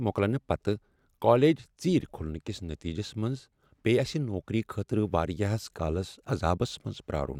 مۄکلنہ پتہ کالج ژیرۍ کھلنہٕ کس نتیجس منز پیٚیہ اسہ نوکری خٲطرٕ واریاہس کالس عذابس منز پیٛارن۔